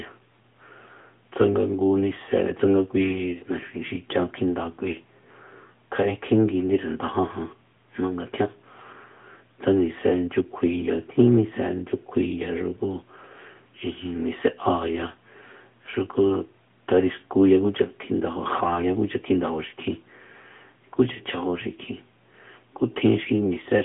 tsanga ngu nise tsanga kui najñu xicha kjinda k'ui kja'e kienguinire nda jájan jmanga tjian tsa nise nchyukjuiya tjin nise nchyukjuiya xuku ijin nise'aya xuku tariskuya kucha kjindajo jaya kucha kjindaji xikjin kucha chajo xikjin ku tjin xi nise